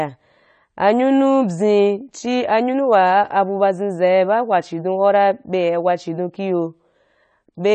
a ngunu byen chi anyunu a bu zhenza ba hwaa chi don hwo ra be ya waa chidon ki yo bye